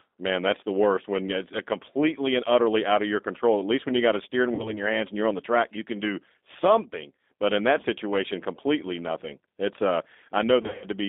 man, that's the worst when it's completely and utterly out of your control. At least when you got a steering your hands and you're on the track, you can do something. But in that situation, completely nothing. It's uh, I know that had to be